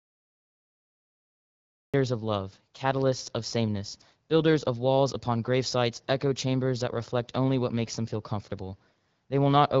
haters of love, catalysts of sameness, builders of walls upon gravesites, echo chambers that reflect only what makes them feel comfortable. They will not